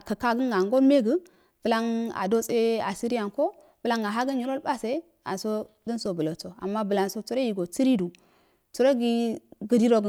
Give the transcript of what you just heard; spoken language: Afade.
kakan angul mega blan adolse asirianko blam ahagən nyrrolbase anso dəso blso arin a blanso sərogi gosiridu sərogi gdirogən